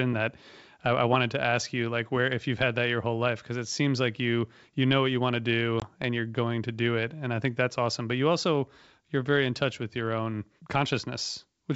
that I, I wanted to ask you like where if you've had that your whole life because it seems like you you know what you want to do and you're going to do it and I think that's awesome but you also you're very in touch with your own consciousness which